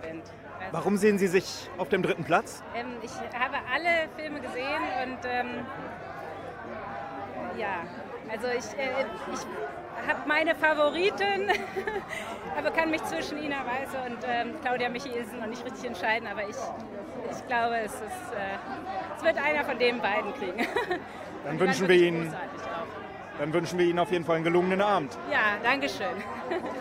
gewinnt. Also, Warum sehen Sie sich auf dem dritten Platz? Ähm, ich habe alle Filme gesehen und ähm, ja, also ich, äh, ich habe meine Favoriten aber kann mich zwischen Ina Weise und ähm, Claudia Michielsen noch nicht richtig entscheiden, aber ich, ich glaube, es, ist, äh, es wird einer von den beiden kriegen. Dann wünschen wir Ihnen. Dann wünschen wir Ihnen auf jeden Fall einen gelungenen Abend. Ja, Dankeschön.